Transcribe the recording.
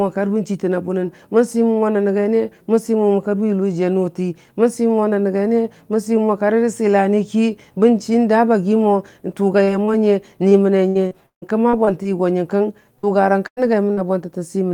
mo karbən. chiltəna bʊnən, mən swimən mo na nənga yəne? mən swimənmo karbən yiloo jiya nʊʊti, mən swimən mo na nənga yəne? mən swimənmo kari rə siilani ki, bən chii daa bagi mo tʊgaye mo nye, niməne nyə, n kəma bwanti yo nyənkəng, tʊgarangka nəgai məna bwantətə swimənəng